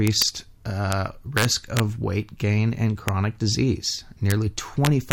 increased uh, risk of weight gain and chronic disease. Nearly